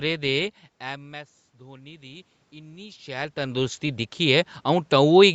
ब‘रें दे ऐम्म.ऐस्स. धोनी दी इन्नी शैल तंदरुस्ती दिक्खियै अ‘ऊं टऊ होई गेआ